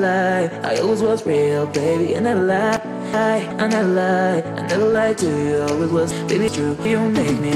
lie. I always was real, baby. I never lie. I never lied, I never lied to you, always was true Baby, you make me